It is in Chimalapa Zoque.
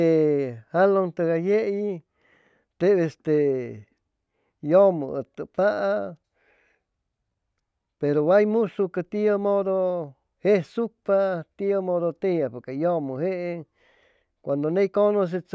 te jalun tugay yeiy teb este yumu utupaa peru way mushucu tiu mudu jesucpa tiu mudu teji ajpa ca tumu je'e cuandu ney cunusetsucujpa